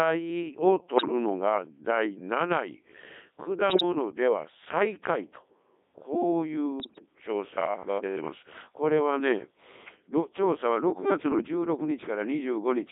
菜を取るのが第7位果物では最下位とこういう調査が出てます。これはね調査は6月の16日から25日